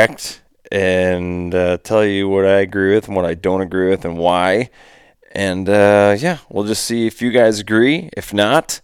and uh, tell you what I agree with and what I don't agree with and why. And uh, yeah, we'll just see if you guys agree. If not,